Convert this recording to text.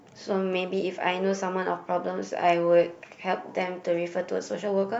so maybe if I know someone of problems I would help them to refer to a social worker